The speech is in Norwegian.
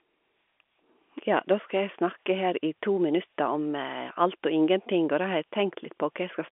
Ja, da skal jeg snakke her i to minutter om alt og ingenting, og da har jeg tenkt litt på hva jeg skal